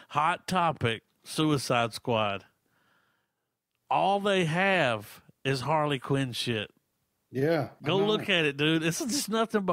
hot topic Suicide Squad. All they have is Harley Quinn shit. Yeah. Go look at it, dude. It's just nothing but